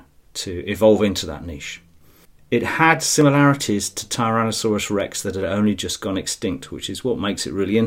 to evolve into that niche. It had similarities to Tyrannosaurus rex that had only just gone extinct, which is what makes it really